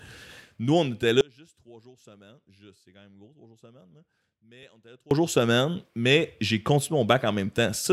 Nous, on était là jours semaine, mais j'ai continué mon bac en même temps. Ça,